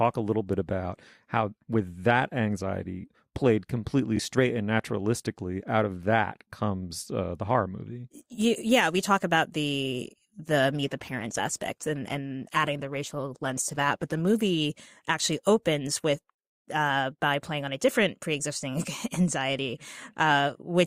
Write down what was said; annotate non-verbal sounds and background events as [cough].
talk a little bit about how, with that anxiety played completely straight and naturalistically, out of that comes uh, the horror movie. You, yeah, we talk about the the meet the parents aspect and and adding the racial lens to that, but the movie actually opens with. Uh, by playing on a different pre-existing [laughs] anxiety, uh, which